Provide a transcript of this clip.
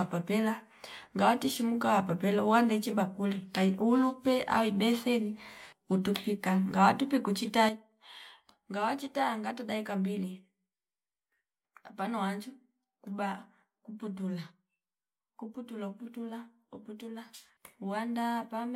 papela ngaa tishu muka wapapela wandiche bakuli ai unupe ai betheli mutu pika nga tupiku kuchi tae ngawa chita ngatu daika mbili apano wanju kuba kuputula, kuputula uputula uputula uwanda